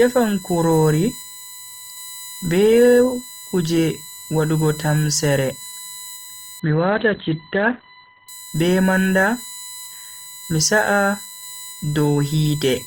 tefan kurori, be kuje wadugo tamseere, mi wata citta be manda mi sa'a dow hiite.